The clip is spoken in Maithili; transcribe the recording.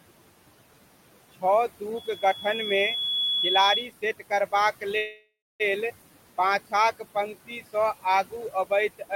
छओ दू'क गठनमे, खिलाड़ी सेट करबाक लेल पाछाँक पङ्क्तिसँ आगू अबैत